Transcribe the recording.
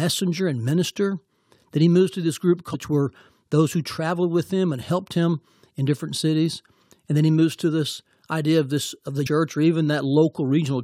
messenger and minister. Then he moves to this group called which were those who traveled with him and helped him in different cities. And then he moves to this idea of this of the church or even that local regional